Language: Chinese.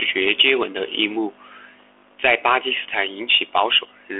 角的接吻一幕在巴基斯坦引起保守人